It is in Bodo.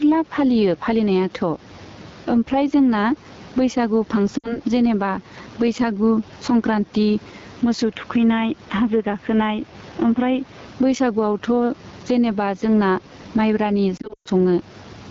मेर्ला फालियो फालिनायाथ'। ओमफ्राय जोंना बैसागु फांसन जेनेबा बैसागु, संख्रान्ति मोसौ थुखैनाय हाजो गाखोनाय ओमफ्राय बैसागुआवथ' जेनेबा जोंना माइब्रानि जौ सङो।